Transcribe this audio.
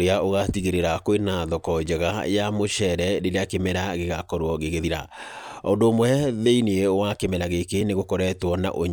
ũrĩa ũgatigĩrĩra kwĩna thoko njega ya mũcere rĩrĩa kĩmera gĩgakorwo gĩgĩthira. O ũndũ ũmwe thĩiniĩ wa kĩmera gĩkĩ, nĩ gũkoretwo na